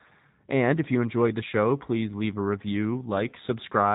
And if you enjoyed the show, please leave a review, like, subscribe,